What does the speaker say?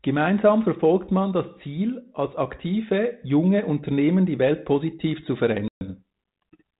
Gemeinsam verfolgt man das Ziel, als aktive, junge Unternehmer die Welt positiv zu verändern.